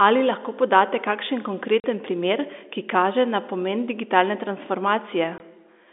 Ali lahko podate kakšen konkreten primer, ki kaže na pomen digitalne transformacije?